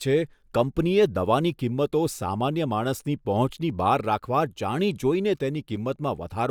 છે, કંપનીએ દવાની કિંમતો સામાન્ય માણસની પહોંચની બહાર રાખવા જાણીજોઈને તેની કિંમતમાં વધારો